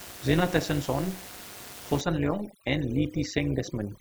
Zena Tessensohn Hossan Leong and Lee Ti Seng Desmond